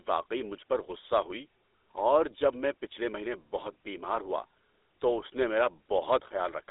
واقعی مجھ پر غصہ ہوئی اور جب میں پچھلے مہینے بہت بیمار ہوا تو اس نے میرا بہت خیال رکھا۔